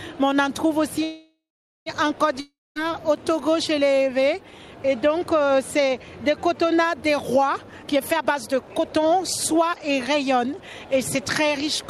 mais on en trouve aussi en Côte d'Ivoire, au Togo chez les EV. Et donc, euh, c'est des cotonnades des rois qui est fait à base de coton, soie et rayonne. Et c'est très riche